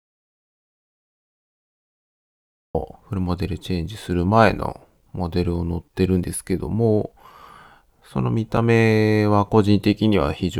すのフルモデルチェンジする前のモデルを乗ってるんですけども、その見た目は個人的には非